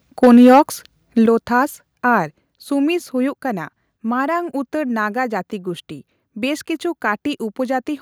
ᱠᱳᱱᱭᱚᱠᱚᱥ, ᱞᱳᱛᱷᱟᱥ ᱟᱨ ᱥᱩᱢᱤᱥ ᱦᱩᱭᱩᱜ ᱠᱟᱱᱟ ᱢᱟᱨᱟᱝ ᱩᱛᱟᱹᱨ ᱱᱟᱜᱟ ᱡᱟᱹᱛᱤᱜᱩᱥᱴᱤ ;ᱵᱮᱥ ᱠᱤᱪᱷᱩ ᱠᱟᱹᱴᱤᱡᱽ ᱩᱯᱚᱡᱟᱹᱛᱤ